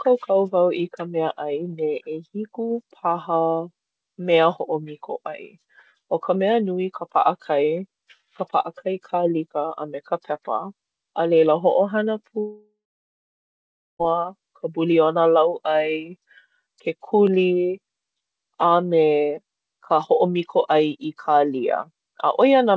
wau i ka meaʻai me ʻehiku paha mea hoʻomiko ʻai. ʻO ka mea nui ka paʻakai, ka paʻakai kālika, a me ka pepa. A leila hoʻohana pū moa, ka buliona lauʻai, ke kuli, a me ka hoʻomiko ʻai ʻĪkālia. A ʻo ia nā